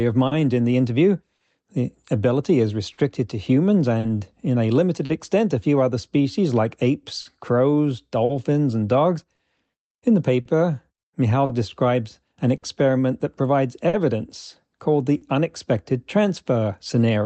of mind in the interview, the ability is restricted to humans and, in a limited extent, a few other species like apes, crows, dolphins, and dogs. In the paper, Michal describes an experiment that provides evidence called the unexpected transfer scenario.